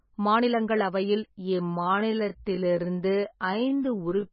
மாநிலங்களவையில் இம்மாநிலத்திலிருந்து ஐந்து